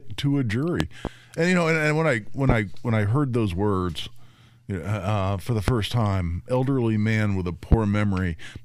to a jury. And you know, and, and when I when I when I heard those words, uh, uh, for the first time, elderly man with a poor memory.